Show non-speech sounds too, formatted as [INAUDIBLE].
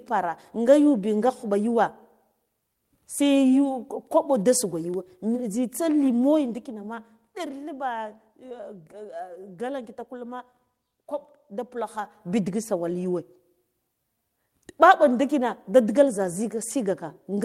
ban nga yun bi nga khuɓi yuwa se yu [HESITATION] kwaba de sugwa bugwa jzita lida ya ndikina ma ɗari dhilɓe [HESITATION] galen kitakul ma kwab da pulakha bidigit suwal yuwe mɓaɓi ndikina nga digil za zi sigaka nga